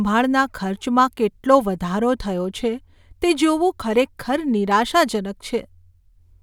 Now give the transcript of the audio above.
સંભાળના ખર્ચમાં કેટલો વધારો થયો છે તે જોવું ખરેખર નિરાશાજનક છે.